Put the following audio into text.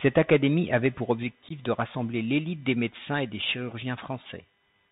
Cette académie avait pour objectif de rassembler l'élite des médecins et des chirurgiens français.